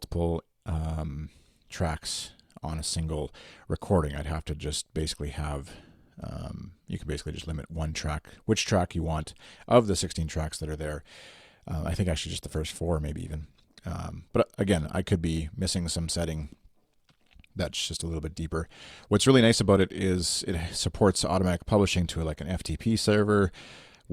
multiple um, tracks on a single recording i'd have to just basically have um, you can basically just limit one track which track you want of the 16 tracks that are there uh, i think actually just the first four maybe even um, but uh, again i could be missing some setting that's just a little bit deeper. What's really nice about it is it supports automatic publishing to like an FTP server,